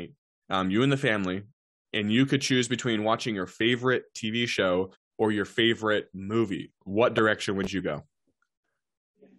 um, you and the family, and you could choose between watching your favorite TV show or your favorite movie, what direction would you go?